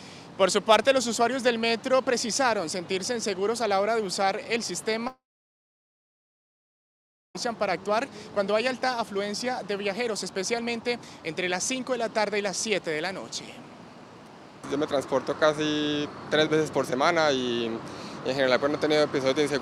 Por su parte, los usuarios del metro precisaron sentirse inseguros a la hora de usar el sistema, aprovechan para actuar cuando hay alta afluencia de viajeros, especialmente entre las 5 de la tarde y las 7 de la noche. Yo me transporto casi tres veces por semana y en general pues no he tenido episodios de